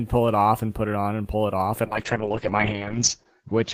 pull it off and put it on and pull it off and like try to look at my hands, which